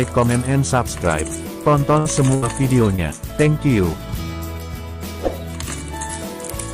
comment, and subscribe. Tonton semua videonya. Thank you.